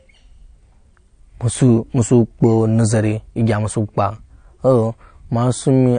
mu su kpoo nezeri egya musu kpaa ema suŋ mi